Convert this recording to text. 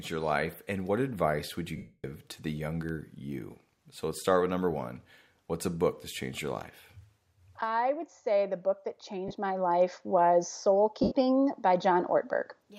your life? And what advice would you give to the younger you? So let's start with number one. What's a book that's changed your life? I would say the book that changed my life was Soul Keeping by John Ortberg.